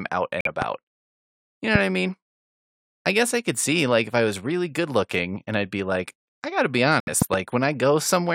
out and about. You know what I mean? I guess I could see like if I was really good looking and I'd be like, I gotta be honest, like when I go somewhere,